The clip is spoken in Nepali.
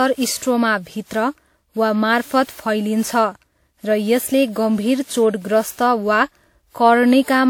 स्ट्रोमाभित्र वा मार्फत फैलिन्छ र यसले गम्भीर चोटग्रस्त वा कर्णिकामा